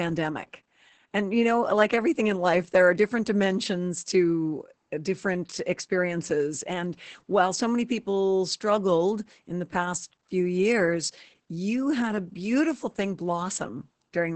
pandemic. And, you know, like everything in life, there are different dimensions to uh, different experiences. And while so many people struggled in the past few years, you had a beautiful thing blossom during